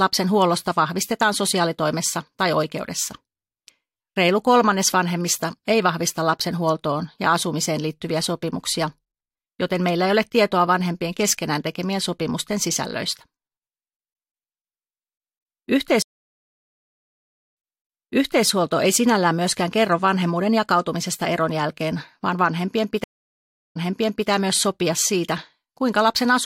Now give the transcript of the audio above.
lapsen huollosta vahvistetaan sosiaalitoimessa tai oikeudessa. Reilu kolmannes vanhemmista ei vahvista lapsen huoltoon ja asumiseen liittyviä sopimuksia, joten meillä ei ole tietoa vanhempien keskenään tekemien sopimusten sisällöistä. Yhteishuolto ei sinällään myöskään kerro vanhemmuuden jakautumisesta eron jälkeen, vaan vanhempien pitää myös sopia siitä, kuinka lapsen